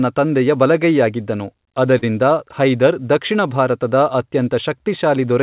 ತಂದೆಯ ಬಲಗೈಯಾಗಿದ್ದನು, ಅದರಿಂದ ಹೈದರ್ ದಕ್ಷಿಣ ಭಾರತದ ಅತ್ಯಂತ ಶಕ್ತಿಶಾಲಿ